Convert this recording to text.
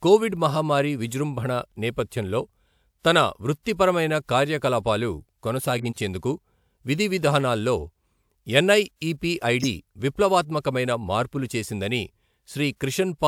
Covid మహమ్మారి విజృంభణ నేపథ్యంలో తన వృత్తిపరమైన కార్యకలాపాలు కొనసాగించేందుకు విధివిధానాల్లో ఎన్ఐఇపిఐడి విప్లవాత్మకమైన మార్పులు చేసిందని శ్రీ క్రిషన్